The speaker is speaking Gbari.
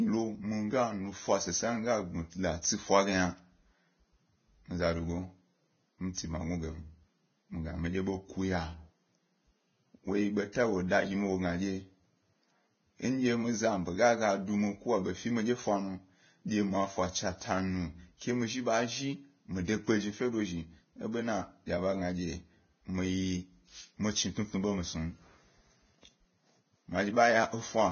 lo, mi ga nufa basa mi ga la tsi fa ge yna, mi zadugo mi ti bmyagnu gem, mi ga mi dye kuya wo yi beta wo da gi mi wo gna dye mi zanḃe ga, ga dumi ko a ḃa fi e midge fa nu, dye ma fa chatanu ke mi zhi ḃazhi mi dekpe jna fe dozhi bena dye aga ndye mi yi, mi chi tnutnu ḃo mi gnum ma zhi ḃa ya efa.